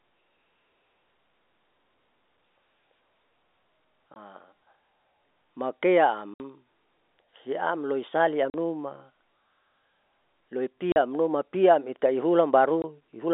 makeaam niamloisali amnuma loi piamnuma piam itairuran baru ihulan